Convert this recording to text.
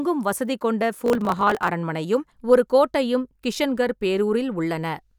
தங்கும் வசதி கொண்ட ஃபூல் மஹால் அரண்மனையும், ஒரு கோட்டையும் கிஷன்கர் பேரூரில் உள்ளன.